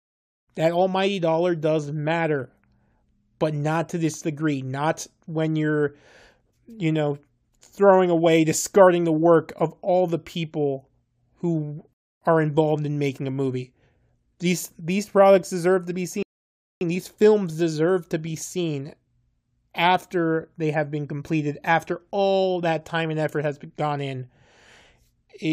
That almighty dollar does matter, but not to this degree. Not when you're, you know, throwing away, discarding the work of all the people who are involved in making a movie. These these products deserve to be seen. These films deserve to be seen after they have been completed, after all that time and effort has gone in. It